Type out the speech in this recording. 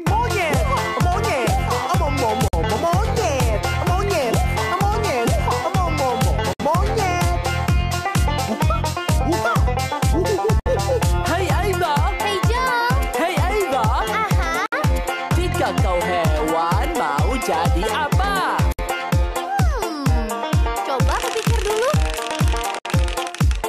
bố nhẹ bố nhẹ bố bố bố bố bố nhẹ bố nhẹ bố nhẹ bố bố bố bố nhẹ Hey Ava Hey John Hey Ava Aha Jika kau hewan mau jadi apa? Hmm, coba aku pikir dulu